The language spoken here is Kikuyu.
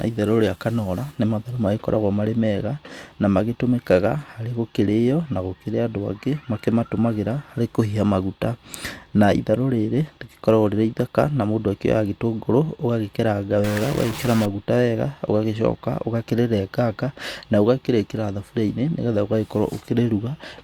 itharũ rĩa kanora nĩ mamwe magĩkoragwo marĩ mega na magĩtũmĩkaga harĩ gũkĩrío na kũrĩ angĩ makĩmatũmagĩra harĩ kũhiha maguta, na itharũ rĩrĩ rĩgĩkoragwo rĩrĩ ithaka na mũndũ akĩoyaga gĩtũngũrũ ũgagĩkeranga wega, ũgekĩra maguta wega ũgagĩcoka ũgakĩrenganga na ũgakĩrĩkĩra thaburia-inĩ nĩgetha ũgagĩkorwo ũkĩrĩruga